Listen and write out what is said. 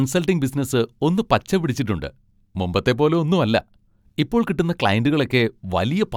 Consulting business ഒന്ന് പച്ചപിടിച്ചിട്ടുണ്ട്. മുമ്പത്തെ പോലെ ഒന്നും അല്ല, ഇപ്പോൾ കിട്ടുന്ന ക്ലയന്റുകളൊക്കെ വലിയ